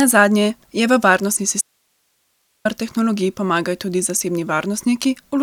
nazadnje je v varnostni čemer tehnologiji pomagajo tudi zasebni varnostniki,